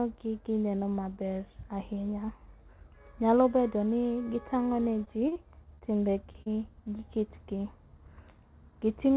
gineno maber ahinya. Nyalo bedoni gitang'o neji timbegi gi kitgi. Giting'o